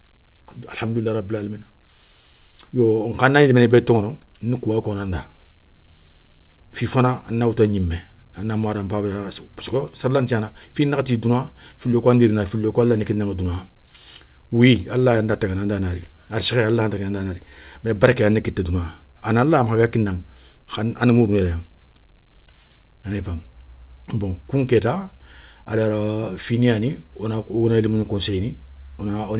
alhamdoulila rabil alamina, yo nkha dagni léminé bé toŋono, ni kouya koŋanda, fi fana a na wouta gnimé, a na ma da npaba, parcequ séré lanta gnana, fini nakhati douna, filo kou andi rina filo kou allah ndi kinaŋa douna wouyi allanda tagana andana ri, arsékhé alayanan da tagana anda na ri, mais barké a na kitta douna ana allah makha ga kinaŋa kha ana mourounou yéré ya, bon kouŋa kéta alors, fignani wo ganagni lémounou nconseiller wona, oni